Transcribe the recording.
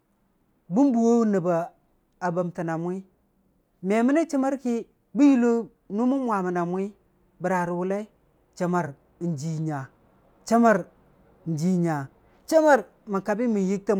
bən buwo wʊ nəb ba a bəmtəna mwi me mənə chəmmər ki bən yullo nʊ mən mwa məna mwi, bəra rə wʊllai, chəmmər n'jii nya, chəmmər n'ji nya, chəmmər mən kabi mən yɨgtən